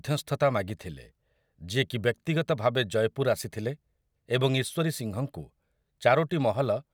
ମଧ୍ୟସ୍ଥତା ମାଗିଥିଲେ, ଯିଏକି ବ୍ୟକ୍ତିଗତ ଭାବେ ଜୟପୁର୍ ଆସିଥିଲେ ଏବଂ ଈଶ୍ୱରୀ ସିଂହଙ୍କୁ ଚାରୋଟି ମହଲ